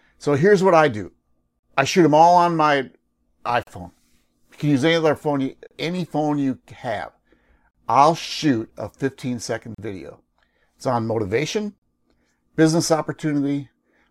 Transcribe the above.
So here's what I do I shoot them all on my iPhone can use any other phone, you, any phone you have. I'll shoot a 15 second video. It's on motivation, business opportunity,